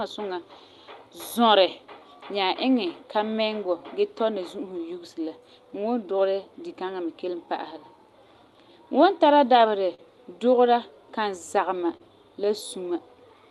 suŋa zɔrɛ nyaa iŋɛ kamɛgebɔ gee tɔ nanzu'usi yugese la. N wan dugɛ dikaŋa me kelum pa'asɛ bini. N wan tara dabeserɛ dugera kanzagema la suma.